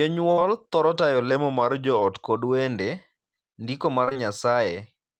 Jonyuol thoro tayo lemo mar joot kod wende, ndiko mar Nyasaye,